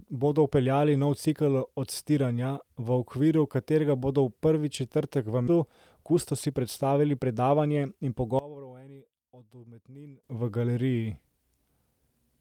bodo vpeljali nov cikel odstiranja, v okviru katerega bodo prvi četrtek v kustosi predstavili predavanje in pogovor o eni od umetnin v galeriji.